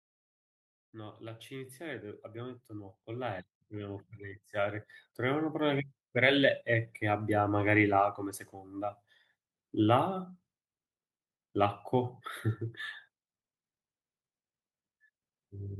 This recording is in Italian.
No, la C iniziale do- abbiamo detto no, con la L dobbiamo farla iniziare. Troviamo una parola che per L e che abbia magari la come seconda. La, lacco.